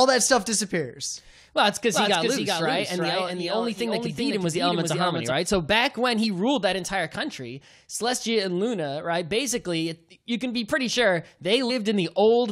that stuff disappears. Well, it's because he got loose, right? And the, ele- the, only thing that could beat him was the elements of harmony, right? So back when he ruled that entire country, Celestia and Luna, right? Basically, it, you can be pretty sure they lived in the old